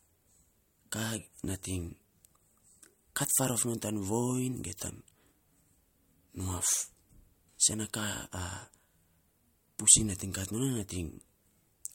ka nating kat farof non tan voiny ge tan nuaf. Sen a kat posi nating kat non ya nating